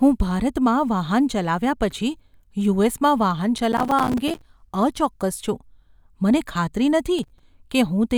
હું ભારતમાં વાહન ચલાવ્યા પછી યુ.એસ.માં વાહન ચલાવવા અંગે અચોક્કસ છું. મને ખાતરી નથી કે હું